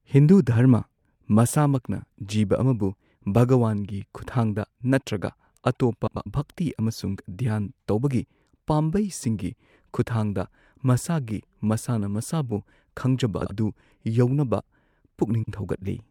ꯍꯤꯟꯗꯨ ꯙꯔꯃ ꯃꯁꯥꯃꯛꯅ ꯖꯤꯕ ꯑꯃꯕꯨ ꯚꯒꯋꯥꯟꯒꯤ ꯈꯨꯠꯊꯥꯡꯗ ꯅꯠꯇ꯭ꯔꯒ ꯑꯇꯣꯞꯄ ꯚꯛꯇꯤ ꯑꯃꯁꯨꯡ ꯙ꯭ꯌꯥꯟ ꯇꯧꯕꯒꯤ ꯄꯥꯝꯕꯩꯁꯤꯡꯒꯤ ꯈꯨꯠꯊꯥꯡꯗ ꯃꯁꯥꯒꯤ ꯃꯁꯥꯅ ꯃꯁꯥꯕꯨ ꯈꯪꯖꯕ ꯑꯗꯨ ꯌꯧꯅꯕ ꯄꯨꯛꯅꯤꯡ ꯊꯧꯒꯠꯂꯤ꯫